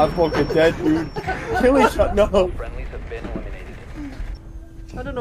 I'm fucking dead, dude. Kill each other. No. Friendlies have been eliminated. I don't know